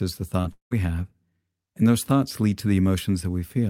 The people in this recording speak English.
the thoughts we have, and those thoughts lead to the emotions that we feel.